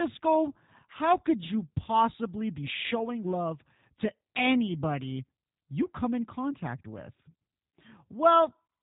Disco, how could you possibly be showing love to anybody you come in contact with? Well,